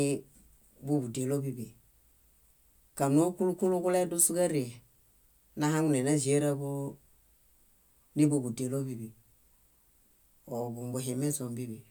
búḃudielobiḃi. Kánoo kúlu kúlu kuledus káree, nahaŋune néĵeraġoo níbuḃudielobiḃi. Oo bumbuhimeźe ómbiḃi.